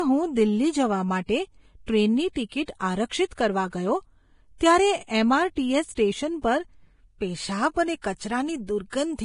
હું દિલ્હી જવા માટે ટ્રેનની ટિકિટ આરક્ષિત કરવા ગયો ત્યારે એમ.આર.ટી.એસ. સ્ટેશન પર પેશાબ અને કચરાની દુર્ગંધથી